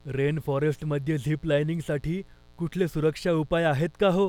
रेनफॉरेस्टमध्ये zip लाइनिंगसाठी कुठले सुरक्षा उपाय आहेत का हो?